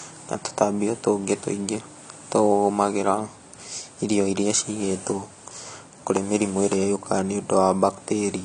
na tũtambi tũngĩ tũingĩ tũgũmagĩra irio irĩa cigĩtwo kũrĩ mĩrimũ ĩrĩa yũkaga nĩ ũndũ wa bacteria